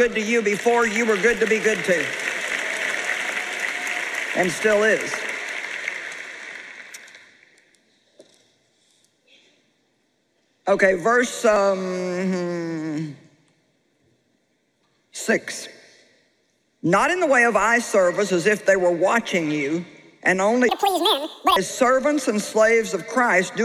good to you before you were good to be good to? And still is. Okay, verse um, 6. Not in the way of eye service as if they were watching you and only to please men but as servants and slaves of Christ,